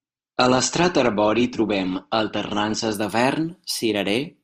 A l'estrat arbori trobem alternances de vern, cirerer,